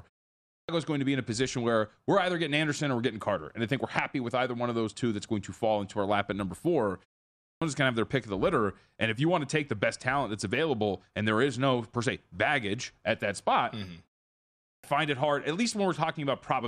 Chicago's going to be in a position where we're either getting Anderson or we're getting Carter. And I think we're happy with either one of those two that's going to fall into our lap at number four, Arizona's going to have their pick of the litter. And if you want to take the best talent that's available and there is no, per se, baggage at that spot, mm-hmm. find it hard, at least when we're talking about